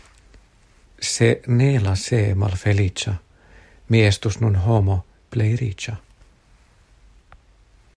Se ne la "se" malfeliĉa, mi estus nun homo plej riĉa.